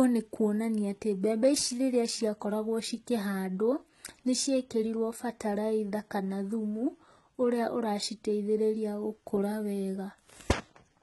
nĩ kũonania atĩ mbembe ici rĩrĩa ciakoragwo cikahandwo nĩ ciĩtĩrĩrĩo batalaĩtha kana thũmũ, ũrĩa ũraciteithĩa gũkũra wega.